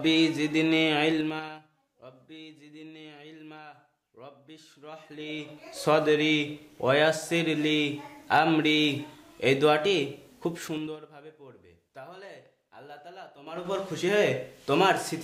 জিদিনি ইলমা রব্বি জিদিনি ইলমা রব্বি শরহলি সদরি ওয়াসিরলি আমরি এই দোয়াটি খুব সুন্দরভাবে পড়বে তাহলে আল্লাহ তালা তোমার উপর খুশি হয়ে তোমার